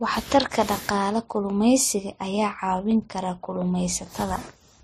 Waxtarka Dhaqaale Kalluumeysiga ayaa caawin kara kalluumeysatada.